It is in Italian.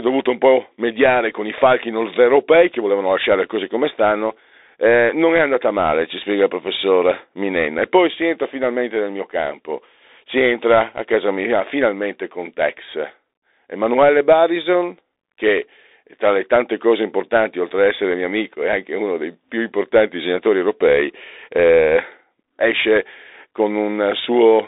dovuto un po' mediare con i falchi nord europei che volevano lasciare le cose come stanno. Eh, non è andata male, ci spiega il professor Minenna. E poi si entra finalmente nel mio campo si entra a casa mia finalmente con Tex. Emanuele Barison, che tra le tante cose importanti, oltre ad essere mio amico, e anche uno dei più importanti disegnatori europei, eh, esce con un suo